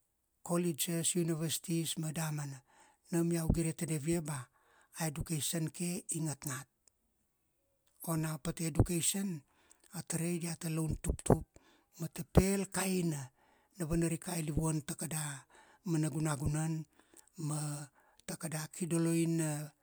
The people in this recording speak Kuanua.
colleges, universities ma damana. Nam iau gire tadav ia ba education ke i ngatngat. Ona pata education, a tarai diata laun tuptup ma ta pe-el kaina na vanarikai livuan ta kada mana gunagunan ma ta kada kidoloina